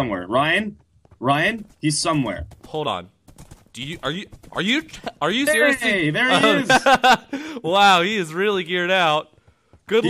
somewhere. Ryan? Ryan? He's somewhere. Hold on. Do you are you are you are you seriously? Hey, there he oh. is. wow, he is really geared out. Good He's